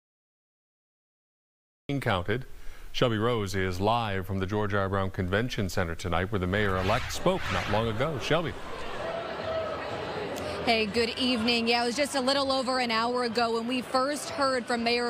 totals being counted. Shelby Rose is live from the George R. Brown Convention Center tonight where the mayor-elect spoke not long ago. Shelby. Hey, good evening. Yeah, it was just a little over an hour ago when we first heard from